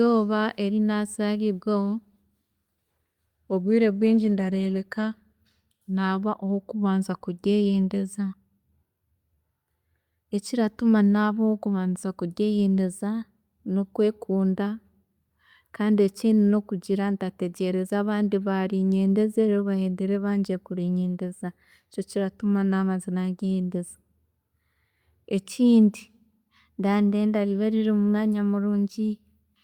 ﻿Eizooba eri naazaarirweho, obwiire obwingi ndareebeka naaba owokubanza kuryeyendeza, ekiratuma naaba owokubanza kuryeyendeza nokwekunda kandi ekindi nokugira ntategyeereza abandi barinyeendeze reero bahendere bangire kurinyeendeza, nikyo kiratuma naabanza Naryeyeendeza. Ekindi, ndaba ndenda ribe riri mumwanya murungi,